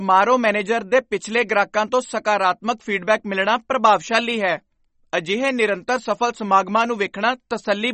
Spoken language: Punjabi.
ਸਮਾਰੋਹ ਮੈਨੇਜਰ ਦੇ ਪਿਛਲੇ ਗ੍ਰਾਹਕਾਂ ਤੋਂ ਸਕਾਰਾਤਮਕ ਫੀਡਬੈਕ ਮਿਲਣਾ ਪ੍ਰਭਾਵਸ਼ਾਲੀ ਹੈ। ਅਜਿਹੇ ਨਿਰੰਤਰ ਸਫ਼ਲ ਸਮਾਗਮਾਂ ਨੂੰ ਵੇਖਣਾ ਤਸੱਲੀਬਖਸ਼